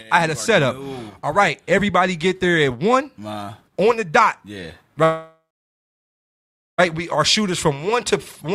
I had a setup. New. All right, everybody get there at one on the dot. Yeah. Right, we are shooters from one to one